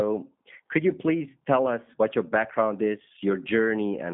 So, could you please tell us what your background is, your journey, and